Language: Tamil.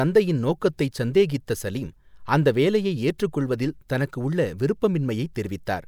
தந்தையின் நோக்கத்தைச் சந்தேகித்த சலீம் அந்த வேலையை ஏற்றுக்கொள்வதில் தனக்கு உள்ள விருப்பமின்மையைத் தெரிவித்தார்.